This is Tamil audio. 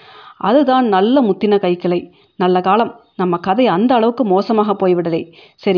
அதுதான் நல்ல முத்தின கைக்கிளை நல்ல காலம் நம்ம கதை அந்த அளவுக்கு மோசமாக போய்விடலை சரி